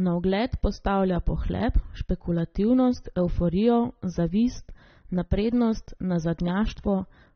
Na ogled postavlja pohlep, špekulativnost, evforijo, zavist, naprednost, nazadnjaštvo,